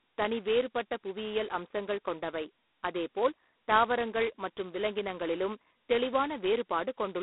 தனிவேறுபட்ட புவியியல் அம்சங்கள் கொண்டவை, அதேபோல் தாவரங்கள் மற்றும் விலங்கினங்களிலும் தெளிவான வேறுபாடு